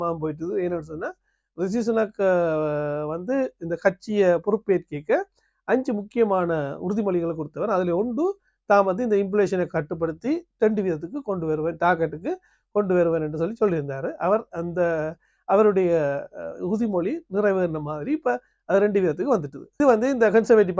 போயிட்டுது என்னென்னு சொன்னால் ரிஷி வந்து இந்த கட்சியை பொறுப்பேற்க அஞ்சு முக்கியமான உறுதிமொழிகளை கொடுத்தவர் அதில் ஒன்று தான் வந்து இந்த இன்ஃப்ளேஷனை கட்டுப்படுத்தி ரெண்டு விதத்துக்கு கொண்டு வருவேன் டார்கெட்டுக்கு கொண்டு வருவேன் என்று சொல்லி சொல்லியிருந்தார் அவர் அந்த அவருடைய உறுதிமொழி நிறைவேறின மாதிரி இப்போ அது ரெண்டு விதத்துக்கு வந்துட்டு இது வந்து இந்த கன்சர்வேட்டிவ்